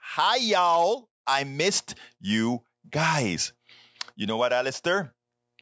hi, y'all. I missed you guys. You know what, Alistair?